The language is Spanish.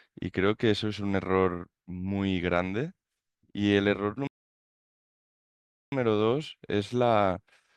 y creo que eso es un error muy grande. Y el error número dos es la,